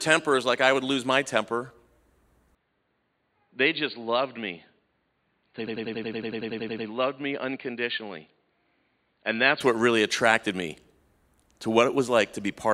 tempers like I would lose my temper. They just loved me. They loved me unconditionally. And that's what really attracted me to what it was like to be part